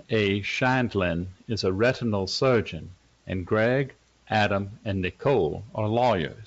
A. Sheindlin is a retinal surgeon and Greg, Adam and Nicole are lawyers.